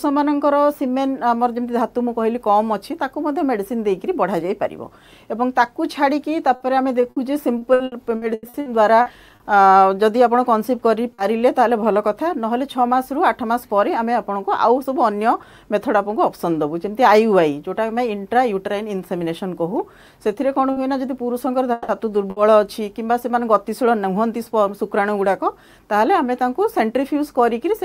মানকর সিমেন আমার যেমন ধাতু মু কহিলি কম অছি তাকু মধ্যে মেডিসিন দেইকি বড়া যাইপারিব এবং তাকু ছাড়িকি তারপরে আমি দেখু যে সিম্পল মেডিসিন দ্বারা যদি আপনার কনসিভ করে পারিলে তাহলে ভাল কথা নহলে ছ মাস রু আঠ মাস পরে আমি আপনার আউ সব অন্য মেথড আপনার অপসন দেবু যেমন আইওআই যেটা আমি ইন্ট্রা ইউট্রাইন ইনসেমিনেসন কহু সেথিরে কোণ হুয়ে না যদি পুরুষঙ্কর ধাতু দুর্বল অছি কিংবা সে গতিশীল নুহতি শুক্রাণু গুড়াক ताल आम सेट्रीफ्यूज कर